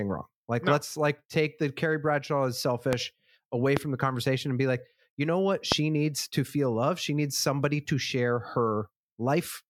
wrong. Like no. let's like take the Carrie Bradshaw is selfish away from the conversation and be like, you know what? She needs to feel love. She needs somebody to share her life